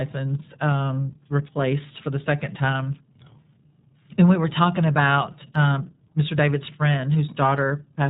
license um, replaced for the second time, oh. and we were talking about um, Mr. David's friend whose daughter